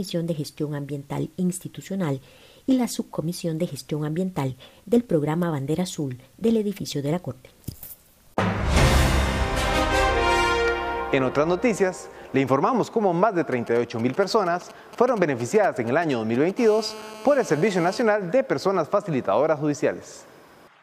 Comisión de Gestión Ambiental Institucional y la Subcomisión de Gestión Ambiental del programa Bandera Azul del edificio de la Corte. En otras noticias, le informamos cómo más de 38.000 personas fueron beneficiadas en el año 2022 por el Servicio Nacional de Personas Facilitadoras Judiciales.